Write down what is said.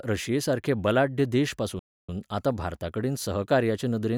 रशियेसारके बलाढ्य देशपासून आतां भारताकडेन सहकार्याचे नदरेन